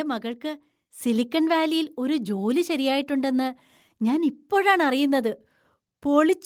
മകൾക്ക് സിലിക്കന്‍ വാലിയില്‍ ഒരു ജോലി ശരിയായിട്ടുണ്ടെന്ന് ഞാൻ ഇപ്പോഴാണ് അറിയുന്നത്. പൊളിച്ചു